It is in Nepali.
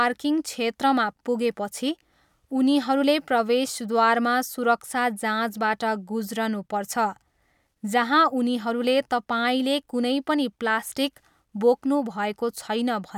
पार्किङ क्षेत्रमा पुगेपछि, उनीहरूले प्रवेशद्वारमा सुरक्षा जाँचबाट गुज्रनुपर्छ जहाँ उनीहरूले तपाईँले कुनै पनि प्लास्टिक बोक्नुभएको छैन